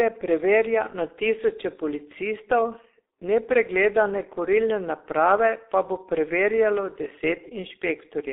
preverja na tisoče policistov, nepregledane kurilne naprave pa bo preverjalo deset inšpektorjev.